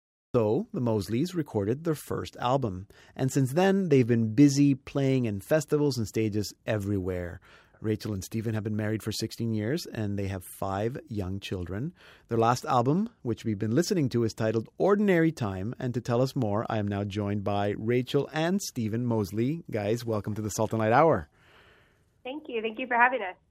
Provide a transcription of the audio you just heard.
so the Mosleys recorded their first album. And since then, they've been busy playing in festivals and stages everywhere. Rachel and Stephen have been married for 16 years and they have five young children. Their last album, which we've been listening to, is titled Ordinary Time. And to tell us more, I am now joined by Rachel and Stephen Mosley. Guys, welcome to the Salt and Light Hour. Thank you. Thank you for having us.